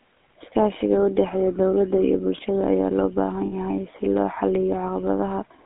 Iskaashiga u dhexeeya dowladda iyo bulshada ayaa loo baahan yahay si loo xalliyo caqabadaha